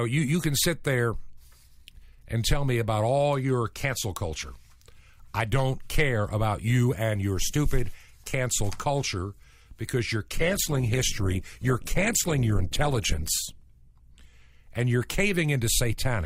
you, you can sit there and tell me about all your cancel culture. I don't care about you and your stupid cancel culture because you're canceling history, you're canceling your intelligence, and you're caving into satanic